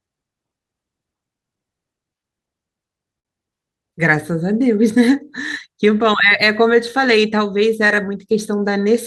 Graças a Deus, né? Que bom. É, é como eu te falei, talvez era muito questão da